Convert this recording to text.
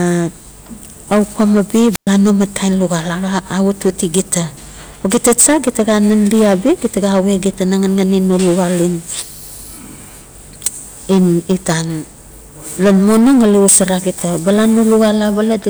aupa maloi no mat luxal a awatwati gita. Gita cha gita xa nan li gita xa we gita na ngan xani no luxal in, in itan lan mono ngali xosara gita, bala no luxal abala